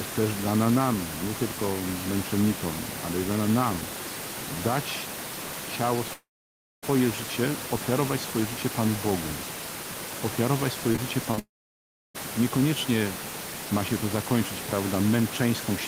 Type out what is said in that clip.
też dana nam, nie tylko męczennikom, ale jest dana nam, dać ciało swoje, swoje życie, ofiarować swoje życie Panu Bogu. Ofiarować swoje życie Panu niekoniecznie ma się to zakończyć, prawda, męczeńską